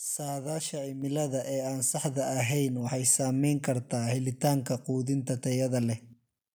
Saadaasha cimilada ee aan saxda ahayn waxay saameyn kartaa helitaanka quudinta tayada leh.